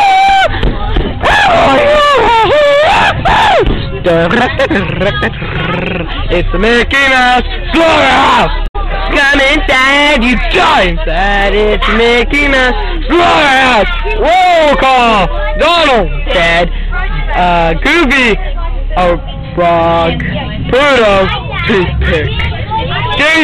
why? How much you ask me? It's Mickey Mouse Slaughterhouse! Come inside, you go inside, it's Mickey Mouse Rush! Roll call! Donald! Dad. Uh, Goofy! Oh, Frog. Pluto! His pick.